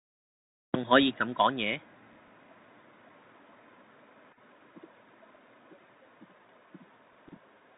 你都仲可以咁講野?